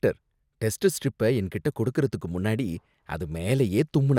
Test ஸ்ட்ரிப்ப என்கிட்ட கொடுக்கறதுக்கு முன்னாடி அது மேலயே தும்முனாரு.